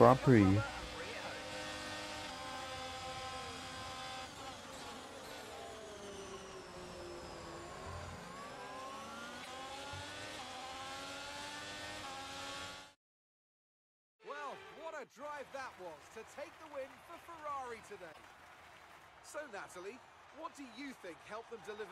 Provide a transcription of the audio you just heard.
Grand Prix. Natalie. What do you think helped them deliver